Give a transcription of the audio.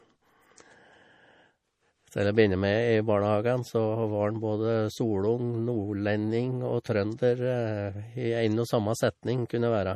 Til å begynne med i barnehagen så var han både solung, nordlending og trønder i én og samme setning, kunne være.